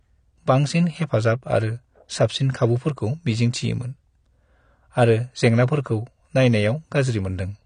बांसिन हेफाजाब आरो साबसिन खाबुफोरखौ मिजिंथियोमोन, आरो जेंनाफोरखौ नायनायाव गाज्रि मोनदों।